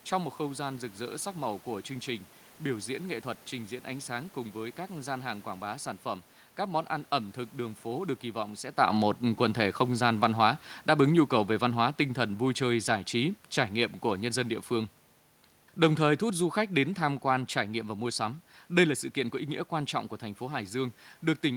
trong một không gian rực rỡ sắc màu của chương trình, biểu diễn nghệ thuật, trình diễn ánh sáng cùng với các gian hàng quảng bá sản phẩm, các món ăn ẩm thực đường phố được kỳ vọng sẽ tạo một quần thể không gian văn hóa đáp ứng nhu cầu về văn hóa, tinh thần vui chơi, giải trí, trải nghiệm của nhân dân địa phương đồng thời thu hút du khách đến tham quan, trải nghiệm và mua sắm. Đây là sự kiện có ý nghĩa quan trọng của thành phố Hải Dương, được tỉnh